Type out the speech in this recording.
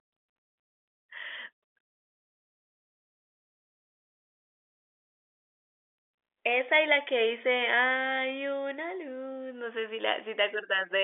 Esa y la que dice, hay una luz. No sé si, la, si te acordás de